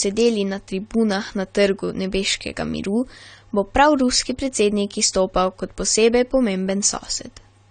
sedeli na tribunah na Trgu nebeškega miru, bo prav ruski predsednik izstopal kot posebej pomemben sosed.